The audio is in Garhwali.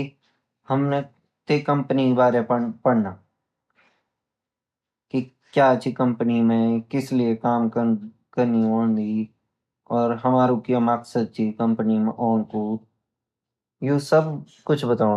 हमने ते कंपनी कई बारे मे पढ़ना की क्या ची कंपनी मई किसलिए काम करनी होंदी और हमारा क्या मकसद ची कंपनी मे ओनकु ये सब बतान